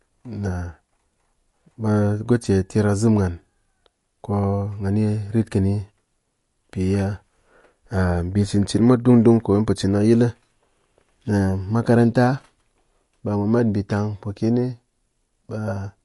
ne ɓe goce ter kɨ zɨm ghán ko gha ni ritkɨni mpiye mbi cɨn cɨni mwa ɗungdung ko mun po chɨn kɨ nyi kɨ yil makaranta ɓe mu met mbitang mpokin ɓe